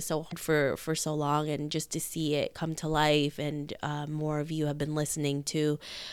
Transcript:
so hard for for so long, and just to see it come to life, and uh, more of you have been listening to